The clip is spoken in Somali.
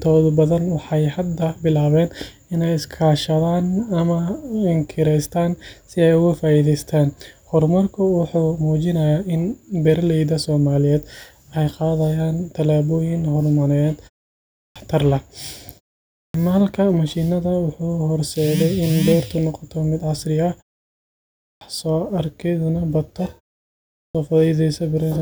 hormarku wuxuu mujinaya isticmalka mashinaada in beerta noqota miid casri